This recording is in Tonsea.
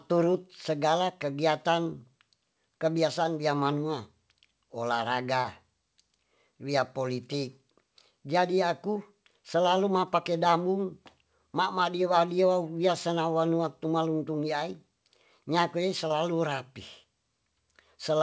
turut segala kegiatan kebiasaan bia manua olaraga, wia politik jadi yaku selalu ma pake dambung ma wadi wadi ou wia senawan waktu maluntung yaai nyku i selalu rapi